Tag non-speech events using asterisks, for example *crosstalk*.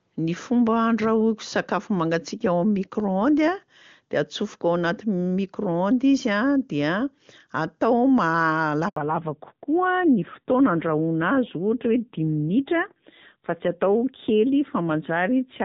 Ny fomba handrahoiko sakafo mangatsiaka ao am'micro-ondes a: de atsofoka ao anatin'ny micro-ondes izy a, dia atao ma- *hesitation* lavalava kokoa ny fotoana andrahoina azy ohatra hoe dimy minitra fa tsy atao kely fa manjary tsy